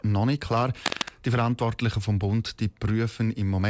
noch nicht klar. Die Verantwortlichen vom Bund die prüfen im Moment,